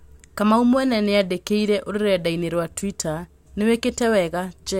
Kamau mwene nĩandĩkire rũrendaini rwa twita: "Nĩwĩkite wega,